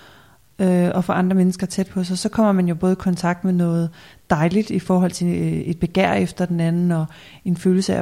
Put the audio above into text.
øh, og få andre mennesker tæt på sig, så kommer man jo både i kontakt med noget dejligt i forhold til øh, et begær efter den anden, og en følelse af